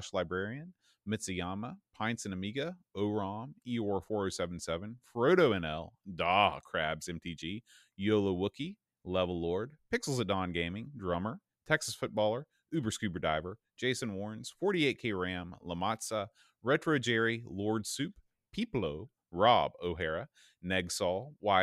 Librarian, Mitsuyama, Pints and Amiga, OROM, Eor 4077, Frodo NL, Daw Crabs MTG, YOLO Wookie, Level Lord, Pixels at Dawn Gaming, Drummer, Texas Footballer, Uber Scuba Diver, Jason Warrens, 48K Ram, Lamatza, Retro Jerry, Lord Soup, Peeplo, Rob O'Hara, Negsol, Wide